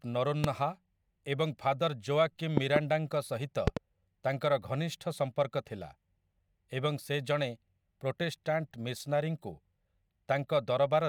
ନରୋନ୍‌ହା ଏବଂ ଫାଦର୍‌ ଜୋଆକିମ୍‌ ମିରାଣ୍ଡାଙ୍କ ସହିତ ତାଙ୍କର ଘନିଷ୍ଠ ସମ୍ପର୍କ ଥିଲା ଏବଂ ସେ ଜଣେ ପ୍ରୋଟେଷ୍ଟାଣ୍ଟ୍‌ ମିଶନାରିଙ୍କୁ ତାଙ୍କ ଦରବାରରେ